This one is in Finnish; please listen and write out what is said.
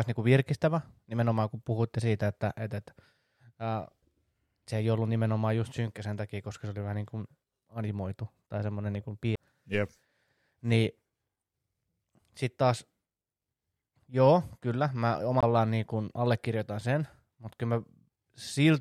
niinku virkistävä, nimenomaan kun puhutte siitä, että et, et, äh, se ei ollut nimenomaan just synkkä sen takia, koska se oli vähän niin kuin animoitu tai semmoinen niin kuin piirretty Jep. Niin sitten taas, joo, kyllä, mä omalla tavallaan niin kuin allekirjoitan sen, mutta kyllä mä silti